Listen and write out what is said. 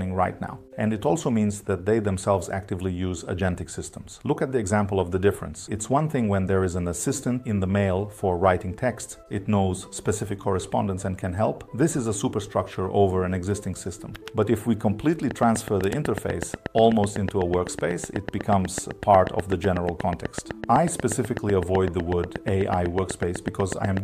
right now. And it also means that they themselves actively use agentic systems. Look at the example of the difference. It's one thing when there is an assistant in the mail for writing text, it knows specific correspondence and can help. This is a superstructure over an existing system. But if we completely transfer the interface almost into a workspace, it becomes part of the general context. I specifically avoid the word AI workspace because I am